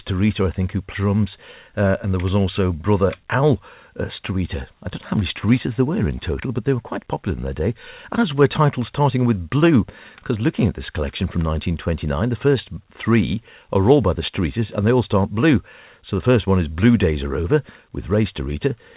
Starita, I think, who played drums, uh, and there was also brother Al uh, Starita. I don't know how many Staritas there were in total, but they were quite popular in their day, as were titles starting with blue, because looking at this collection from 1929, the first three are all by the Staritas, and they all start blue. So the first one is Blue Days Are Over with Ray Starita.